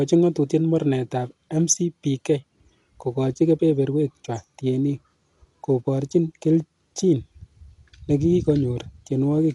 ng'otutiet mornetab MCPK, ko kochi kebeberwekchwak tienik, koborchin kelchin nekikonyor tiewogikchwak.